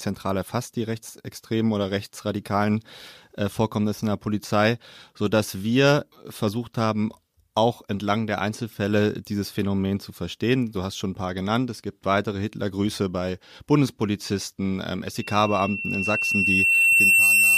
zentral erfasst, die rechtsextremen oder rechtsradikalen äh, Vorkommnisse in der Polizei, sodass wir versucht haben, auch entlang der Einzelfälle dieses Phänomen zu verstehen. Du hast schon ein paar genannt. Es gibt weitere Hitlergrüße bei Bundespolizisten, ähm, SEK-Beamten in Sachsen, die den Tarnnamen